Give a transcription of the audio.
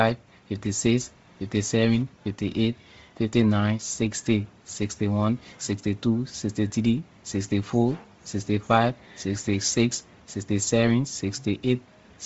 fifty-six, fifty-seven, fifty-eight, fifty-nine, sixty, sixty-one, sixty-two, sixty-three, sixty-four, sixty-five, sixty-six, sixty-seven, sixty-eight,